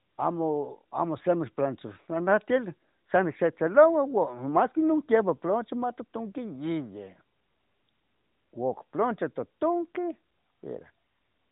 amo planchananhtieleh san nictzetzelouoa una nomas plancho matotonqui yiyeh cuc ploncho totonqui ira,